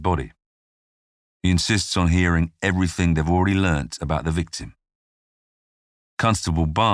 body. He insists on hearing everything they've already learnt about the victim. Constable Barnes